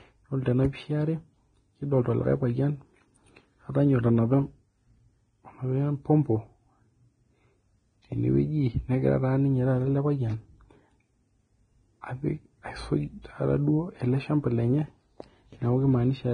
yiolo tenapisha eare kidolta likae payianboota empompo tenewueji negira elepayian aisuj eleshamba lenye neaku kimaanisha